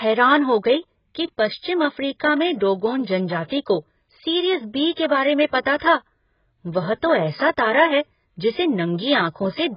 हैरान हो गई कि पश्चिम अफ्रीका में डोगोन जनजाति को सीरियस बी के बारे में पता था। वह तो ऐसा तारा है जिसे नंगी आँखों से